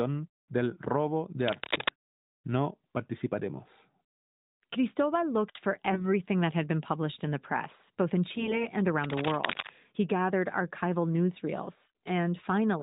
del robo de arte. No participaremos. Cristobal looked for everything that had been published in the press, both in Chile and around the world. He gathered archival newsreels, and finally,